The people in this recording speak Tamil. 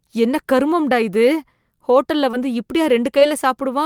என்ன கரும்ண்டா இது! ஹோட்டல்ல வந்து இப்படியா ரெண்டு கையில சாப்பிடுவான்?